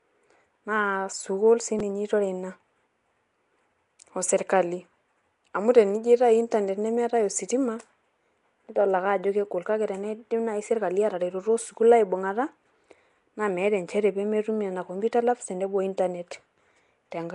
naa sukuul sii ninye eitore ina o sirkali. Amu tenijo aitayu internet nemeetai ositima idol ake ajo kegol. Kake teneidim naaji sirkali aataretoto o sukuul aibung`ata naa meeta nchere pee metum nena computers tenebo o internet tenkata